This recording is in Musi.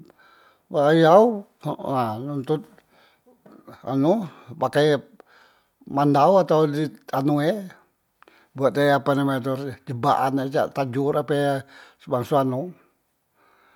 belayau ha nontot anu pakai mandau atau di anu e buat e ape name e tu jebakan jak tajor ape sebangso anu